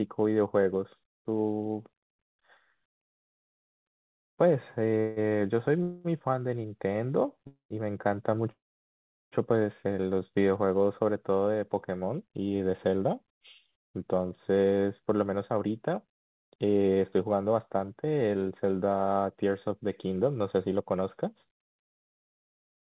ratico videojuegos. Tú, pues eh, yo soy muy fan de Nintendo y me encanta mucho pues eh, los videojuegos sobre todo de Pokémon y de Zelda. Entonces, por lo menos ahorita eh, estoy jugando bastante el Zelda Tears of the Kingdom, no sé si lo conozcas.